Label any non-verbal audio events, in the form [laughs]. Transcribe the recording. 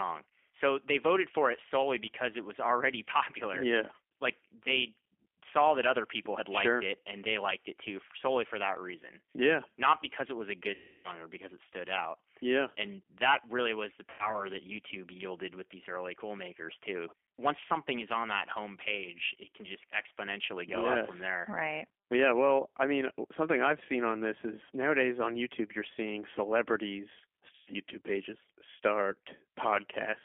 song. So they voted for it solely because it was already [laughs] popular. Yeah. Like they saw that other people had liked sure. it and they liked it too solely for that reason. Yeah. Not because it was a good or because it stood out. Yeah. And that really was the that YouTube yielded with these early cool makers too. Once something is on that home page, it can just exponentially go yes. up from there. Right. Yeah, well, I mean, something I've seen on this is nowadays on YouTube, you're seeing celebrities start YouTube pages, start podcasts,